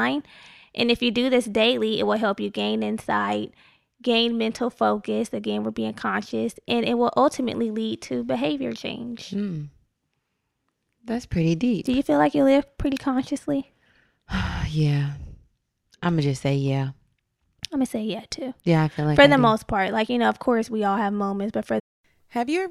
mind. And if you do this daily, it will help you gain insight, gain mental focus. Again, we're being conscious, and it will ultimately lead to behavior change. Mm. That's pretty deep. Do you feel like you live pretty consciously? yeah. I'm going to just say yeah. I'm going to say yeah too. Yeah, I feel like. For I the do. most part. Like, you know, of course, we all have moments, but for. Have you